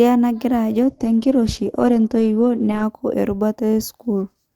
nagira ajo tenkiroshi ore ntoiwuo niaku erubata e sukul.